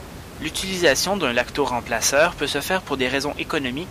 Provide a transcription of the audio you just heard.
L'utilisation d'un lactoremplaceur peut se faire pour des raisons économiques,